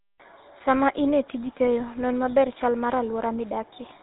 Sama in e tij keyo, non maber chal mar alwora midakie.